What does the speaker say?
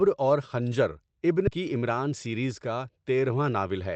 اور خنجر ابن کی عمران سيريز کا تیرھواں ناول ہے۔